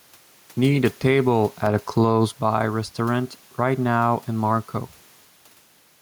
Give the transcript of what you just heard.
need a table at a close-by restaurant right now in Marco